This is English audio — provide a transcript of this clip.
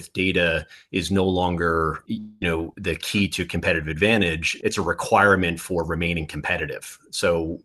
data is no longer know the key to competitive advantage. It's a requirement for remaining competitive. So